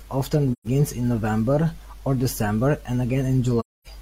often begins in November or December, and again in July.